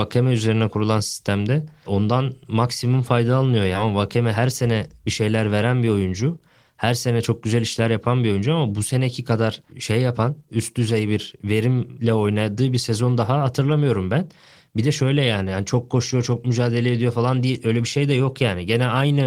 Vakeme üzerine kurulan sistemde ondan maksimum fayda alınıyor yani. Tamam Vakeme her sene bir şeyler veren bir oyuncu her sene çok güzel işler yapan bir oyuncu ama bu seneki kadar şey yapan üst düzey bir verimle oynadığı bir sezon daha hatırlamıyorum ben. Bir de şöyle yani, yani çok koşuyor, çok mücadele ediyor falan diye Öyle bir şey de yok yani. Gene aynı